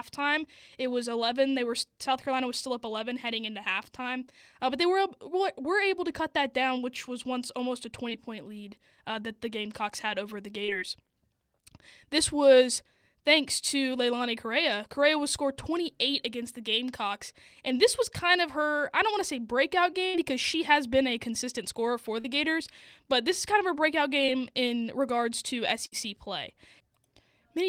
halftime. It was 11. They were South Carolina was still up 11 heading into halftime, uh, but they were were able to cut that down, which was once almost a 20 point lead uh, that the Gamecocks had over the Gators. This was thanks to Leilani Correa. Correa was scored 28 against the Gamecocks, and this was kind of her, I don't want to say breakout game because she has been a consistent scorer for the Gators, but this is kind of her breakout game in regards to SEC play. Many